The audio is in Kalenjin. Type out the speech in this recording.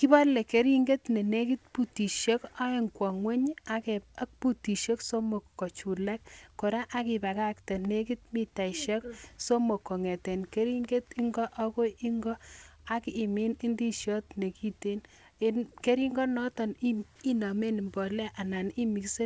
Kibole keringet nenekit butisiek oeng kwon ngwony I,ak yeityoo ibal butisiek somok kochulak ak ibakaktee, nekit mitaisiek somok kongeten keringet ingoo akoi ingo, akimin indisiot nekiten en keringet notok inameen mbolea anan imixen